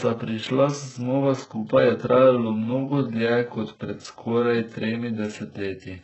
sta prišla znova skupaj, je trajalo mnogo dlje kot pred skoraj tremi desetletji.